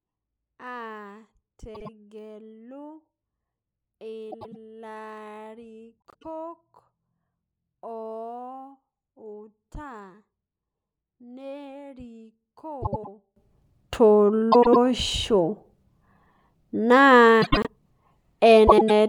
aitegeluu elarikook outaa neirikoo to losho. Naa